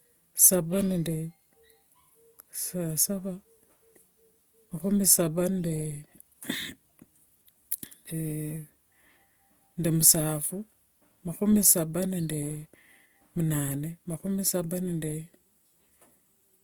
Saba nende thisasasava, makhumi saba nende musaphu, makhumi saba nende munane, makhumi saba nende